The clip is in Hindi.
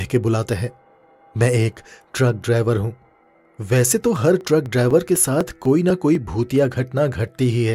के बुलाते हैं मैं एक ट्रक ड्राइवर हूं वैसे तो हर ट्रक ड्राइवर के साथ कोई ना कोई भूतिया घटना घटती ही है